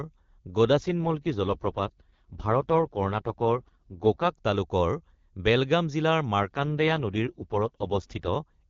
গোদাচিনমলকি জলপ্ৰপাত ভাৰতৰ কৰ্ণাটকৰ গোকাক তালুকৰ বেলগাম জিলাৰ মাৰ্কাণ্ডেয়া নদীৰ ওপৰত অৱস্থিত